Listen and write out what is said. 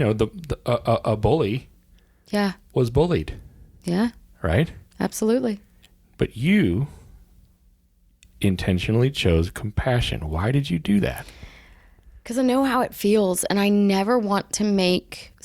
know, the, the uh, a bully, yeah, was bullied, yeah, right, absolutely. But you intentionally chose compassion. Why did you do that? because I know how it feels and I never want to make